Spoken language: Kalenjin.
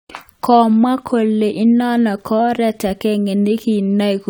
Komwa kole inonon ko oret agenge nekinoen